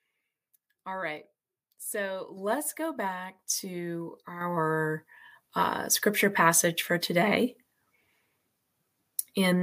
All right, so let's go back to our uh, scripture passage for today. And